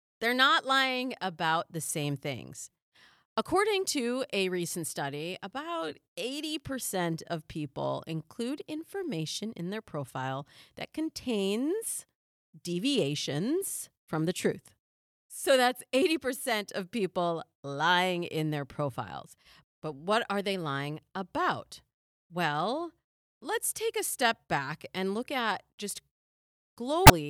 they're not lying about the same things. According to a recent study, about 80% of people include information in their profile that contains deviations from the truth. So that's 80% of people lying in their profiles. But what are they lying about? Well, let's take a step back and look at just globally